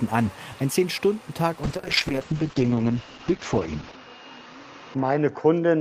an. Ein zehn stunden tag unter erschwerten Bedingungen liegt vor ihm. Meine Kundin